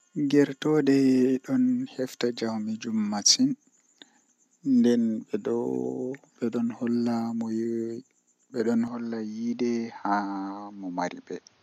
Mi wayn mo o tokka danuki be law to ohebi o dani be law wawan walluki mo haa babal finugo o tokka finugo law nden o tokka wadugo mo findinta mo debbo mako malla sobajo mako malla mo woni haa kombi maako tokka findungo mo be law.